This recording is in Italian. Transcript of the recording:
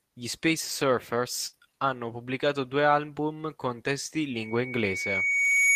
Gli Space Surfers hanno pubblicato due album con testi in lingua inglese.